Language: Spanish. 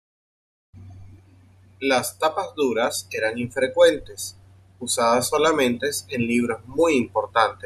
Las tapas duras eran infrecuentes, usadas solamente en libros muy importantes.